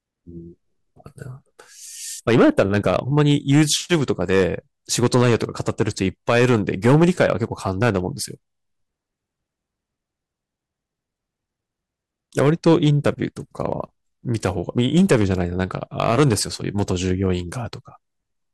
うんまあ、今やったらなんか、ほんまに YouTube とかで仕事内容とか語ってる人いっぱいいるんで、業務理解は結構簡単なもんですよ。いや割とインタビューとかは見た方が、インタビューじゃないな、なんかあるんですよ。そういう元従業員がとか。